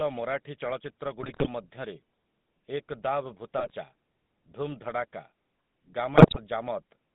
ମରାଠୀ ଚଳଚ୍ଚିତ୍ରଗୁଡ଼ିକ ମଧ୍ୟରେ 'ଏକ୍ ଦାବ୍ ଭୁତାଚା', 'ଧୁମ୍ ଧଡ଼ାକା', 'ଗାମାତ୍ ଜାମତ୍',